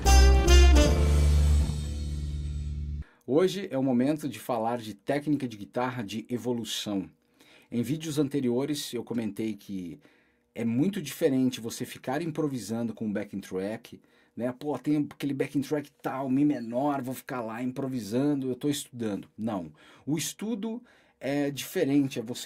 Hoje é o momento de falar de técnica de guitarra de evolução. Em vídeos anteriores eu comentei que é muito diferente você ficar improvisando com o backing track, né? Pô, tem aquele backing track tal, mi menor, vou ficar lá improvisando, eu estou estudando. Não. O estudo é diferente, é você